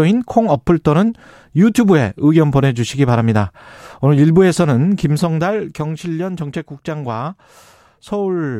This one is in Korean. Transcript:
무료인 콩 어플 또는 유튜브에 의견 보내주시기 바랍니다. 오늘 1부에서는 김성달 경실련 정책국장과 서울